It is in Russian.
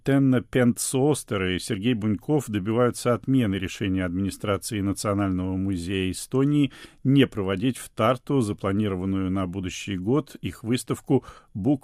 Тенна Пентсоостер и Сергей Буньков добиваются отмены решения администрации Национального музея Эстонии не проводить в Тарту, запланированную на будущий год, их выставку буквы